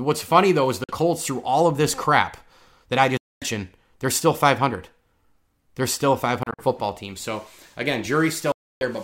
What's funny, though, is the Colts, through all of this crap that I just mentioned, they're still 500. They're still a 500 football team. So Again, jury's still there, but